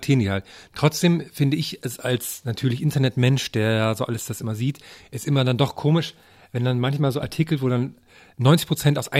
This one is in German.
die halt. Trotzdem finde ich es als natürlich Internetmensch, der ja so alles das immer sieht, ist immer dann doch komisch, wenn dann manchmal so Artikel, wo dann 90 Prozent aus